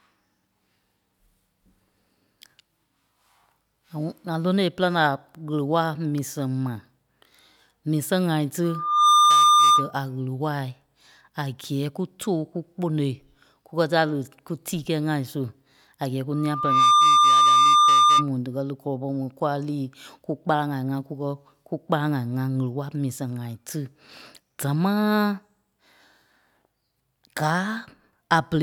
ŋa ŋɔ- ŋa lónoi e pîlaŋ la ɣele-wala mii sɛŋ mai. Mii sɛŋ ŋai tí kwa kpɛ́tɛ a ɣele-waai a gɛɛ kú tòo kúkponôi kukɛ tela li kútii kɛ́ɛ ŋai su a gɛɛ kú nia-pɛlɛɛ-ŋai kpîŋ dîa da li kɔlɔi pɔrɔŋ mu dí kɛ́ li kɔlɔi pɔrɔŋ mu kúa liî kúkpalaŋ ŋai ŋa kùkɛ kukpalaŋ-ŋai ŋa ŋèle-wala mii sɛŋ-ŋai tí. Dámaaa gàa a